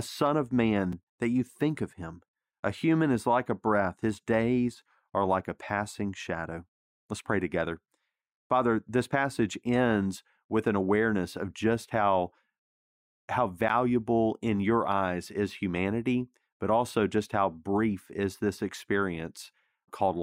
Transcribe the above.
son of man that you think of him? A human is like a breath, his days are like a passing shadow. Let's pray together. Father, this passage ends with an awareness of just how how valuable in your eyes is humanity, but also just how brief is this experience called